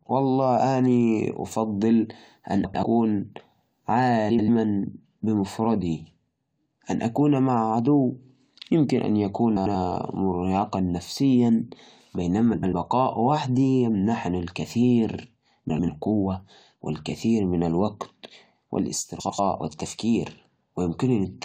والله أفضل أكون عالق على الجزيرة وحدي لأن لو كنت مع عدوي ممكن تصير مشاكل ومواجهات وهذا بيخلي الوضع أصعب أما لو كنت لحالي أقدر أركز على البقاء وأستكشف الجزيرة بدون أي توتر